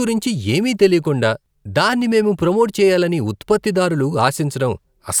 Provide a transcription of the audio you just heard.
గురించి ఏమీ తెలీకుండా దాన్ని మేము ప్రోమోట్ చెయ్యాలని ఉత్పత్తిదారులు ఆశించడం